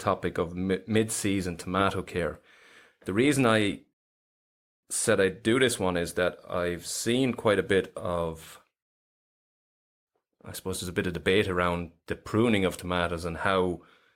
topic of mid season tomato care. The reason I said I'd do this one is that I've seen quite a bit of, I suppose, there's a bit of debate around the pruning of tomatoes and how